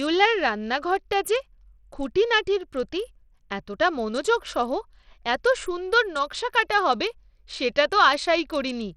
Modular রান্নাঘরটা যে খুঁটিনাটির প্রতি এতটা মনোযোগ সহ এত সুন্দর নকশাকাটা হবে সেটা তো আশাই করিনি!